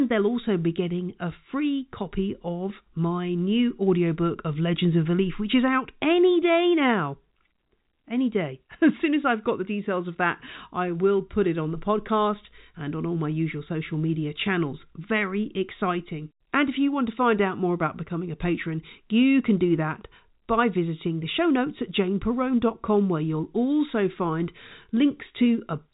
they'll also be getting a free copy of my new audiobook of Legends of the Leaf, which is out any day now any day. As soon as I've got the details of that, I will put it on the podcast and on all my usual social media channels. Very exciting. And if you want to find out more about becoming a patron, you can do that by visiting the show notes at janeperrone.com, where you'll also find links to a